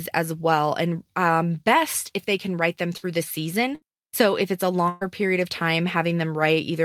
as well. And um, best if they can write them through the season. So if it's a longer period of time, having them write